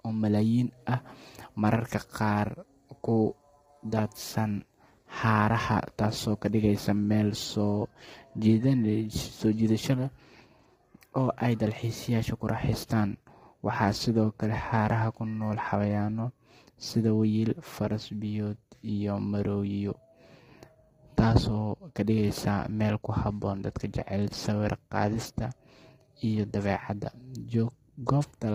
oo malaayiin ah mararka qaar ku daadsan harada, taasoo ka dhigaysa meel soo jiidasho leh oo ay dalxiisayaashu ku raaxaystaan. Waxaa sidoo kale harada ku nool xayawaanno sida wiyil, faras-biyood, iyo maroodiyo, taasoo ka dhigeysa meel ku habboon dadka jecel sawir-qaadista iyo dabeecadda. Goobta